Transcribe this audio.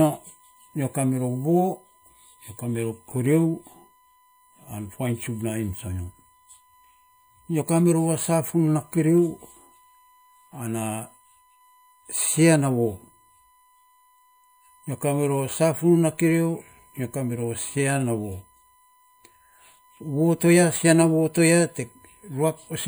nyo ka mirou voo, nyo kamirou koriou an fuainy tsubnainyo, nyo ka mirou a safunu na koriou ana sia naa voo, voo toya sia na voo toya te ruak osing